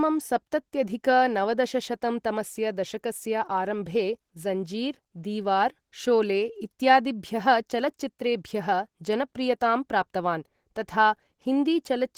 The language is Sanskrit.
सप्तत्यधिक नवदशशतं तमस्य दशकस्य आरम्भे ज़ञ्जीर्, दीवार्, शोले इत्यादिभ्यः चलच्चित्रेभ्यः जनप्रियतां प्राप्तवान्, तथा हिन्दी